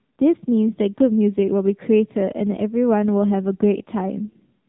this means that good music will be created and that everyone will have a great time